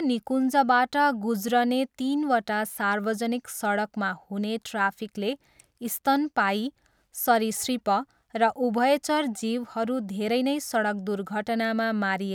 निकुञ्जबाट गुज्रने तिनवटा सार्वजनिक सडकमा हुने ट्राफिकले स्तनपायी, सरीसृप र उभयचर जीवहरू धेरै नै सडक दुर्घटनामा मारिएका